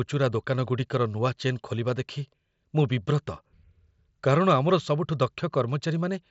ଖୁଚୁରା ଦୋକାନଗୁଡ଼ିକର ନୂଆ ଚେନ୍ ଖୋଲିବା ଦେଖି ମୁଁ ବିବ୍ରତ, କାରଣ ଆମର ସବୁଠୁ ଦକ୍ଷ କର୍ମଚାରୀମାନେ